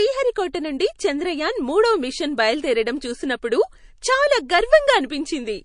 శ్రీహరికోట నుండి చంద్రయాన్ మూడవ మిషన్ బయలుదేరడం చూసినప్పుడు చాలా గర్వంగా అనిపించింది.